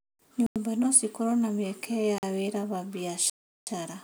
Nyũmba no cikorwo na mĩeke ya wĩra ba biacara.